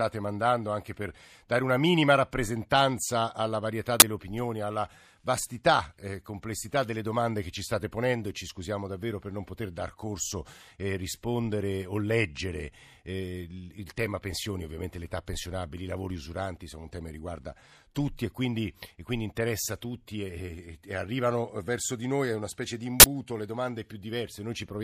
state mandando anche per dare una minima rappresentanza alla varietà delle opinioni, alla vastità e eh, complessità delle domande che ci state ponendo e ci scusiamo davvero per non poter dar corso e eh, rispondere o leggere eh, il tema pensioni, ovviamente l'età pensionabile, i lavori usuranti sono un tema che riguarda tutti e quindi, e quindi interessa tutti e, e, e arrivano verso di noi, è una specie di imbuto, le domande più diverse. Noi ci